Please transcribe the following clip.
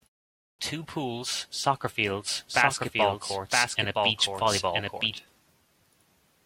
two pools, soccer fields, basketball courts and a beach-volleyball court.